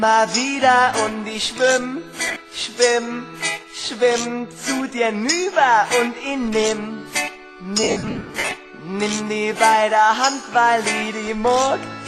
wieder und ich schwimm, schwimm, schwimmt zu dir nüber und ihn nimm, nimm, nimm die bei der Hand, weil die die mockt.